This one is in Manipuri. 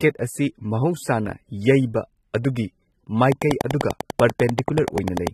ꯑꯁꯤ ꯃꯍꯧꯁꯥꯅ ꯌꯩꯕ ꯑꯗꯨꯒꯤ ꯃꯥꯢꯀꯩ ꯑꯗꯨꯒ ꯄꯔꯄꯦꯟꯗꯤꯀꯨꯂꯔ ꯑꯣꯏꯅ ꯂꯩ꯫